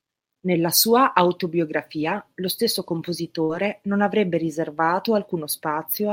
Nella sua autobiografia, lo stesso compositore non avrebbe riservato alcuno spazio